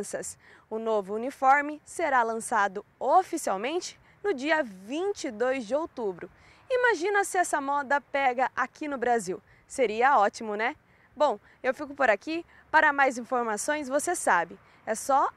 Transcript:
tranças. O novo uniforme será lançado oficialmente no dia 22 de outubro. Imagina se essa moda pega aqui no Brasil. Seria ótimo, né? Bom, eu fico por aqui. Para mais informações, você sabe, é só